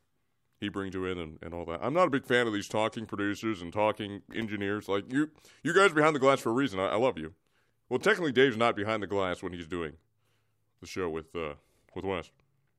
He brings you in and, and all that. I'm not a big fan of these talking producers and talking engineers. Like you, you guys behind the glass for a reason. I, I love you. Well, technically, Dave's not behind the glass when he's doing the show with uh, with West.